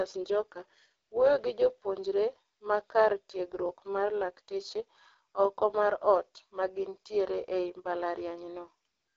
Njoka wuoyo gi jopuonjre ma kar tiegruok mar lakteche oko mar ot ma gintiere ei mbalariany no